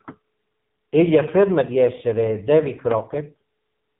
Egli afferma di essere Davy Crockett